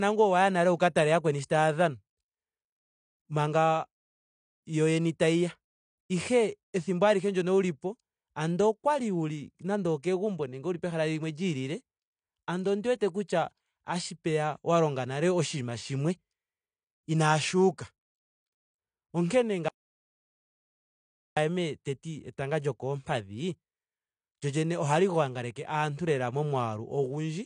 nangweye owa ya nale wu ka tale yakweni shi taya dhana manga yo yeni tayi ya. Ihe ethimbo alihe ndyono wulipo ando okwali wuli nando okegumbo nege pehala limwe lyiilile. ando ondi wete kutya otashi peya wa longa nale oshinima shimwe inaashi uka. Onkene ngame teti etanga lyokoompadhi. lyo lyene ohali gongaleke aantu lela molwaalu ogundji